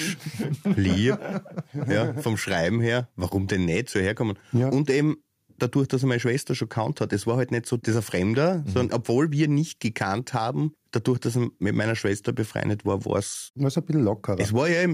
lieb, ja, vom Schreiben her, warum denn nicht so herkommen? Ja. Und eben dadurch, dass er meine Schwester schon gekannt hat, es war halt nicht so dieser Fremder, mhm. sondern obwohl wir nicht gekannt haben, dadurch, dass er mit meiner Schwester befreundet war, war es. ein bisschen lockerer. Es war ja eben